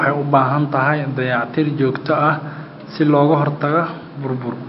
waxay u baahan tahay dayactir joogto ah si looga hortago burbur.